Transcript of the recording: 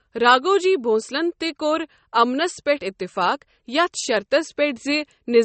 راگھوجی بھونسلن تہِ كوٚر امنس پیٹھ اتعفاق یتھ شرٕطس پیٹھ زِ